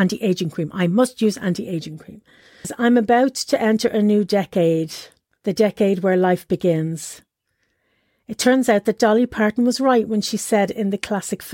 anti aging cream. I must use anti aging cream. I'm about to enter a new decade, the decade where life begins. It turns out that Dolly Parton was right when she said in the classic